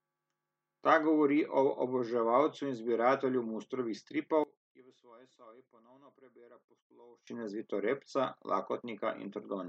Ta govori o oboževalcu in zbiratelju Mustrovih stripov, ki v svoji sobi ponovno prebira pustolovščine Zvitorepca, Lakotnika in Trdonje.